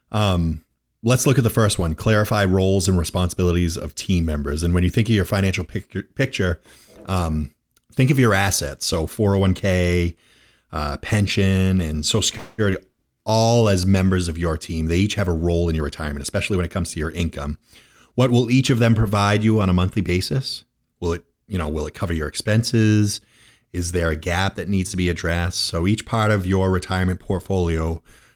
um, let's look at the first one: clarify roles and responsibilities of team members. And when you think of your financial picture, um, think of your assets. So, four hundred oh one k, uh, pension, and Social Security all as members of your team. They each have a role in your retirement, especially when it comes to your income. What will each of them provide you on a monthly basis? Will it, you know, will it cover your expenses? Is there a gap that needs to be addressed? So each part of your retirement portfolio